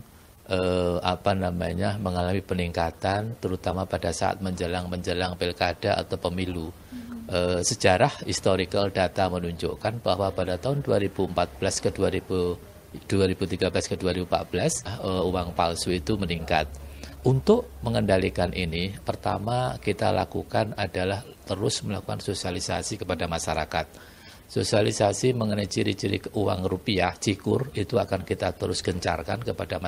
uh, apa namanya mengalami peningkatan terutama pada saat menjelang-menjelang pilkada atau pemilu. Uh, sejarah historical data menunjukkan bahwa pada tahun 2014 ke 2000 2013 ke 2014 uh, uang palsu itu meningkat. Untuk mengendalikan ini, pertama kita lakukan adalah terus melakukan sosialisasi kepada masyarakat. Sosialisasi mengenai ciri-ciri uang rupiah, cikur, itu akan kita terus gencarkan kepada